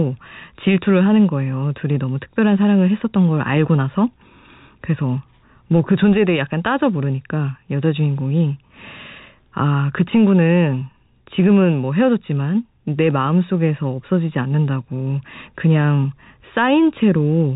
질투를 하는 거예요. 둘이 너무 특별한 사랑을 했었던 걸 알고 나서. 그래서 뭐 그 존재에 대해 약간 따져 부르니까 여자 주인공이 아, 그 친구는 지금은 뭐 헤어졌지만 내 마음속에서 없어지지 않는다고 그냥 쌓인 채로